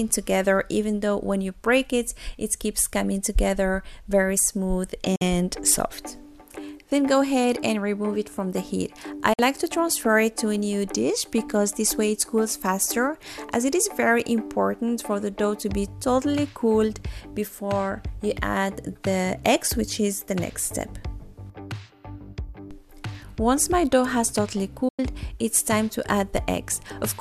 together even though when you break it, it keeps coming together very smooth and soft. Then go ahead and remove it from the heat. I like to transfer it to a new dish because this way it cools faster as it is very important for the dough to be totally cooled before you add the eggs which is the next step. Once my dough has totally cooled, it's time to add the eggs. Of